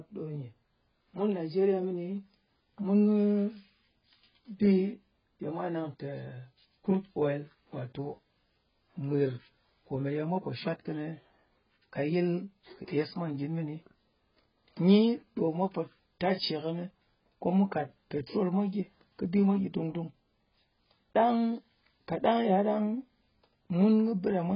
ɗo nyɨ. Mun najeriya mɨni mun kɨ bi mwa nang tè crude oil. Wato mwir komeye mwa pò shwat kɨnɨ ka yɨl kɨ es mwa ngyin mɨni. Nyi ɗo mwa po tace kɨnɨ, ko mu kat petrol mwa gyɨ, kɨ bi mwa gyɨ dung-dung. Ɗang kaɗang ya ɗang mun kɨ bɨ ɗa mwa